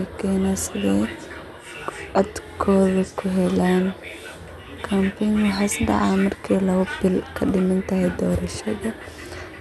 shekeyna sidha cotkodha kuhelaan. campaign waxas daca marka lawa biil kadimantahay doorishada